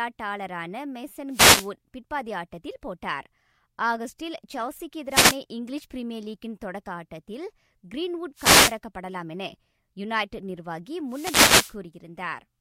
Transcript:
விளையாட்டாளரான Mason Greenwood பிற்பாதி ஆட்டத்தில் போட்டார் ஆகஸ்டில் சவுசிக்கு எதிரான இங்கிலீஷ் பிரீமியர் லீக்கின் தொடக்க ஆட்டத்தில் கிரீன்வுட் களமிறக்கப்படலாம் என யுனைடெட் நிர்வாகி முன்னதாக கூறியிருந்தார்